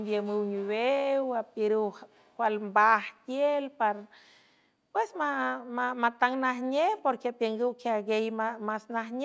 umbiümüw niwew apiürüw cualmbaj tiel par pues matang najnej porque apiüngüw quia guiey más najnej